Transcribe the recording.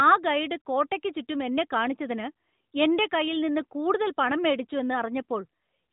ആ ഗൈഡ് കോട്ടയ്ക്ക് ചുറ്റും എന്നെ കാണിച്ചതിന് എന്‍റെ കയ്യിൽ നിന്ന് കൂടുതൽ പണം മേടിച്ചു എന്ന് അറിഞ്ഞപ്പോൾ